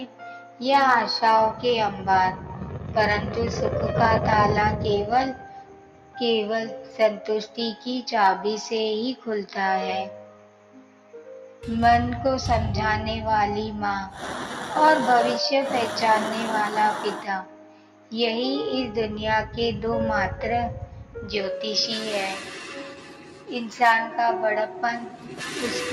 या आशाओं के अंबार परंतु सुख का ताला केवल केवल संतुष्टि की चाबी से ही खुलता है मन को समझाने वाली माँ और भविष्य पहचानने वाला पिता यही इस दुनिया के दो मात्र ज्योतिषी है इंसान का बड़प्पन उसकी